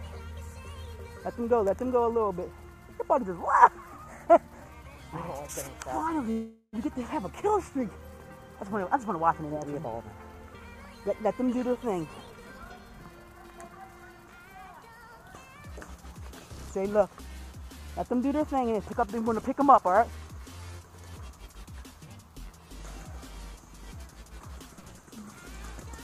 Let them go. Let them go a little bit. Your just laughed don't Finally, we get to have a kill streak. I just want to, I just want to watch them evolve. Let, let them do their thing. Say, look, let them do their thing and pick up. We're going to pick them up, all right?